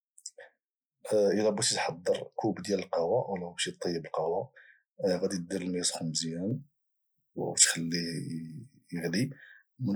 الى بغيتي تحضر كوب ديال القهوة الى بغيتي طيب القهوة غادي دير الما يسخن مزيان او تخليه اغلي او من